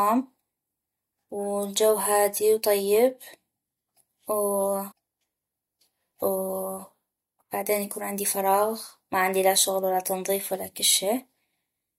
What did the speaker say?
دوام والجو هادئ وطيب وأقعد وبعدين يكون عندي فراغ وما عندي لا شغل ولا تنظيف ولا كشي